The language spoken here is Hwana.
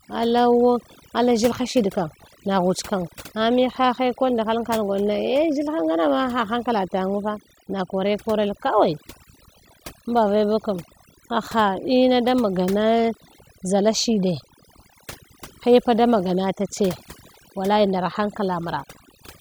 ala wa alan ʒshilha shiɗ kam na ghuch kam ah muhahe kol nda halkal golna eh ʒshilha nganema ha hankala tange fa na kore korl kawai anba vaya bew kam kaha ina da maganai ʒala shide hapa da magana tache wallai ndara han kala marakw